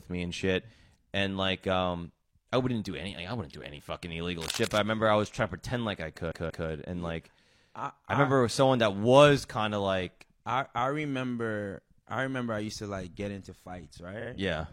me and shit, and like um, I wouldn't do anything. I wouldn't do any fucking illegal shit. But I remember I was trying to pretend like I could, and like I, I remember I, someone that was kind of like I I remember I remember I used to like get into fights, right? Yeah,